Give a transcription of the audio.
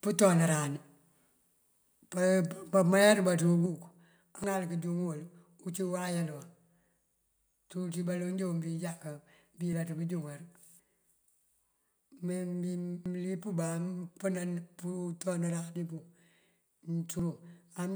Pëţonarani pamayar bá ţí uguk aŋal këjúŋ wul ucí uwayal waŋ. Ţul ţí baloŋ doon bëjáka buyëlaţ bëjúŋar. Me mëmbí mënlip bá ampënan pëţonarani puŋ mënţú duŋ